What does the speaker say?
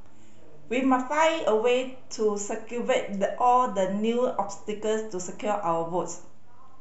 we must find a way to circumvent the all the new obstacles to secure our votes